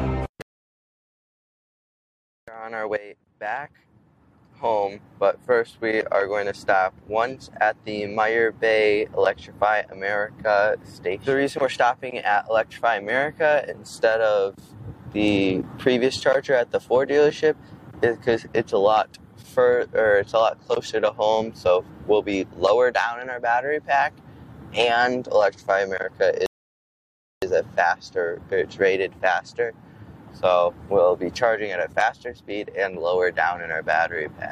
First, we are going to stop once at the Meijer Bay Electrify America station. The reason we're stopping at Electrify America instead of the previous charger at the Ford dealership is because it's a lot further, it's a lot closer to home, so we'll be lower down in our battery pack. And Electrify America is a faster, it's rated faster, so we'll be charging at a faster speed and lower down in our battery pack.